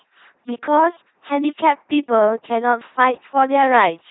because handicapped people cannot fight for their rights